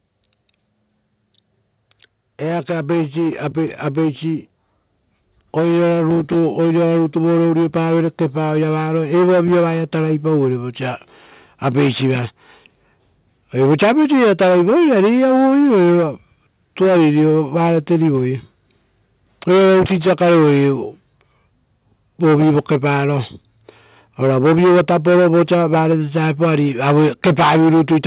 vosa oirara rutu voarire uriopavere vei vokeparo. Uva evoa viva ia tara- pauvere vosa apeisiva riakova vosa. Apeisi oiraia tarai uvere, ariuvuipau ra oira ouri voarire kepa.